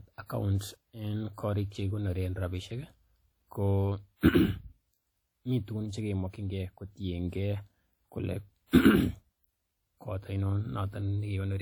account en koriik che kigonoren rabishek ko mitugun che kemokinge kotienge kole kot oinon notet ne kekonoren